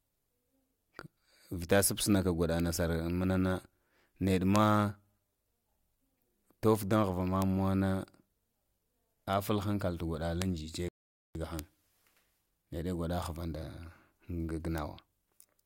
vita spsanaka gwaɗa nasar mnana neɗema, toh dun hka mamuna, aful hankal tu gwaɗa lan dzi dzi gahan, nede gwaɗa həva nda gnau,